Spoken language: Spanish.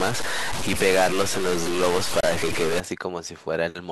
y pegarlos en los globos para que quede así como si fuera el